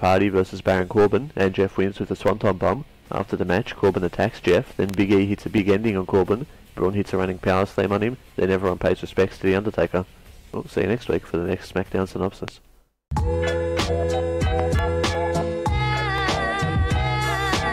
Hardy versus Baron Corbin, and Jeff wins with a Swanton Bomb. After the match, Corbin attacks Jeff, then Big E hits a big ending on Corbin, Braun hits a running power slam on him, then everyone pays respects to The Undertaker. We'll see you next week for the next SmackDown synopsis.